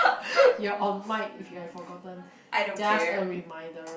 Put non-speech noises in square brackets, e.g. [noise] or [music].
[laughs] you are on mic if you have forgotten just a reminder